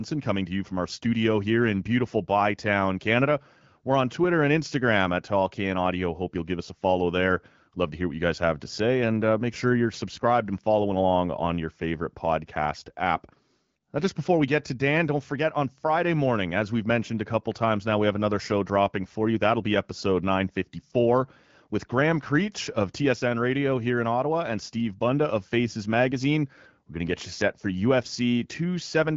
coming to you from our studio here in beautiful Bytown, Canada. We're on Twitter and Instagram at Tall Can Audio. Hope you'll give us a follow there. Love to hear what you guys have to say, and uh, make sure you're subscribed and following along on your favorite podcast app. Now, just before we get to Dan, don't forget on Friday morning, as we've mentioned a couple times now, we have another show dropping for you. That'll be episode 954 with Graham Creech of TSN Radio here in Ottawa and Steve Bunda of Faces Magazine. We're going to get you set for UFC 273,